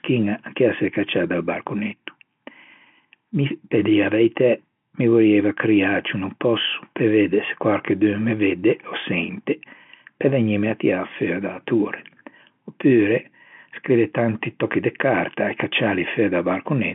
meschiña ch'a s'é cacciâ da-o barconetto. Mi pe dî a veitæ, mi orrieiva criâ à ciù no pòsso pe vedde se quarchedun me vedde ò sente pe vegnîme à tiâ feua da-a tore. Opure scrive tanti tòcchi de carta e cacciâli feua da-o barconetto